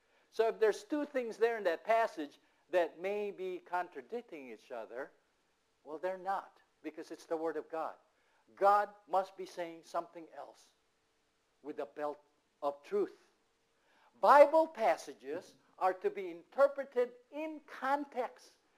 So if there's two things there in that passage that may be contradicting each other, well, they're not because it's the Word of God. God must be saying something else with a belt of truth. Bible passages are to be interpreted in context,